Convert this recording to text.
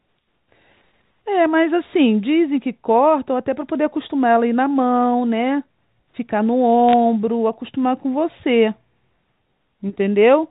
É, mas assim, dizem que cortam até para poder acostumar ela a ir na mão, né? Ficar no ombro, acostumar com você, entendeu?